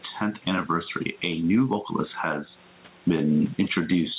tenth anniversary, a new vocalist has been introduced,